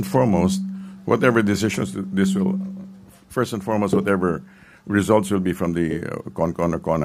foremost, whatever decisions this will, first and foremost, whatever results will be from the uh, CONCON or CONAS,